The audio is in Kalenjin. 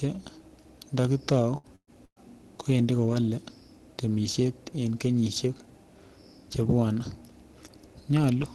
che ndokitau kowendi kowale temisiet en kenyisiek chebwonee nyolu